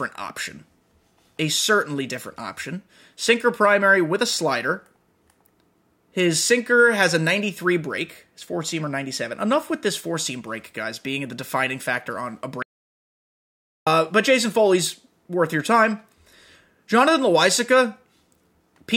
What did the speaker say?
option, a certainly different option. Sinker primary with a slider. His sinker has a 93 break. His four seamer 97. Enough with this four seam break, guys, being the defining factor on a break Uh, but Jason Foley's worth your time. Jonathan Loáisiga